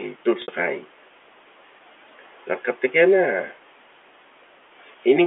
tol sakai. A kapteken na i ning